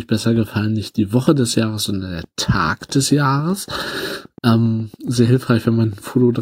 besser gefallen, nicht die Woche des Jahres, sondern der Tag des Jahres. Ähm, sehr hilfreich, wenn man ein Foto